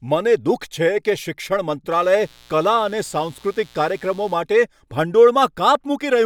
મને દુઃખ છે કે શિક્ષણ મંત્રાલય કલા અને સાંસ્કૃતિક કાર્યક્રમો માટે ભંડોળમાં કાપ મૂકી રહ્યું